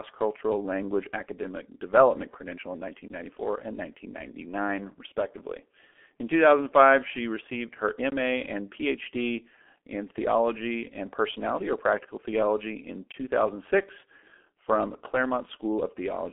cultural language academic development credential in 1994 and 1999, respectively. In 2005, she received her MA and PhD in theology and personality or practical theology in 2006 from Claremont School of Theology.